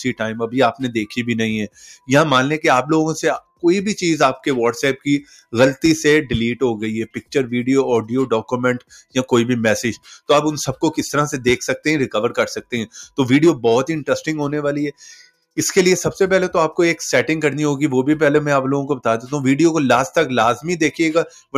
time अभी आपने देखी भी नहीं है या मान लें कि आप लोगों से कोई भी चीज़ आपके व्हाट्सएप की गलती से डिलीट हो गई है पिक्चर वीडियो ऑडियो डॉक्यूमेंट या कोई भी मैसेज तो आप उन सबको किस तरह से देख सकते हैं रिकवर कर सकते हैं तो वीडियो बहुत ही इंटरेस्टिंग होने वाली है इसके लिए सबसे पहले तो आपको एक सेटिंग करनी होगी वो भी पहले मैं आप लोगों को बता देता हूँ वीडियो को लास्ट तक लाजमी देखिएगा